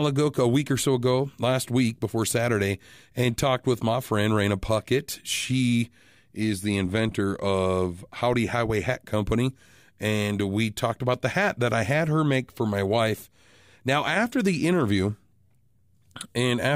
ago, a week or so ago, last week before Saturday, and talked with my friend Raina Puckett. She is the inventor of Howdy Highway Hat Company, and we talked about the hat that I had her make for my wife. Now, after the interview, and